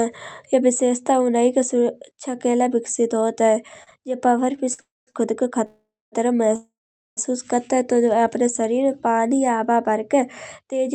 यह विशेषता उन्हई के सुरक्षा के लय विकसित होत है। जब पफरफिश खुद को खतरे में महसूस करत है तो जो है। अपने शरीर पानी अभा भरके तेजी